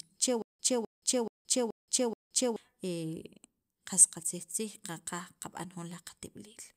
chewa' qas qatzijtzij qaqaj qab'an jun laj qatib'iliil.